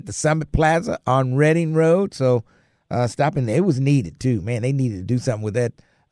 at the Summit Plaza on Reading Road. So uh, stopping there, it was needed too. Man, they needed to do something with that